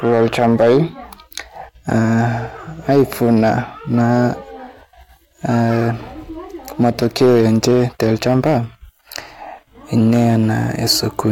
loochambai, ahh aivuna naa matokeo enche telchamba ,neya naa aya sokoni